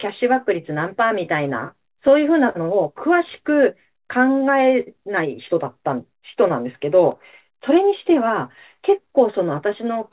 キャッシュバック率何パーみたいな、そういうふうなのを詳しく考えない人だったん、人なんですけど、それにしては、結構その私のキ